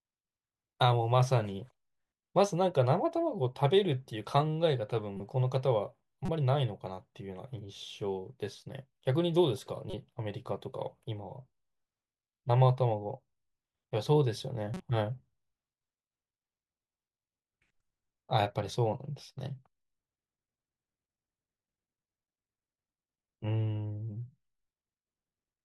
あ、もうまさに。まずなんか生卵を食べるっていう考えが多分向こうの方はあんまりないのかなっていうような印象ですね。逆にどうですかに、アメリカとかは、今は。生卵。いや、そうですよね。はい。あ、やっぱりそうなんですね。うーん。